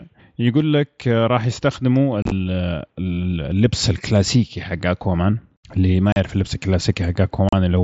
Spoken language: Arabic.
يقول لك آه، راح يستخدموا آه، اللبس الكلاسيكي حق اكوامان اللي ما يعرف اللبس الكلاسيكي حق اكوامان اللي